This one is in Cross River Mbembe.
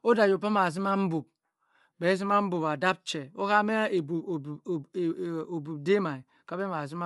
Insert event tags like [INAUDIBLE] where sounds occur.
odey ayo kwa ma zima mbok beh zima mbok adap che ohame obok [UNINTELLIGIBLE] dema cha be ma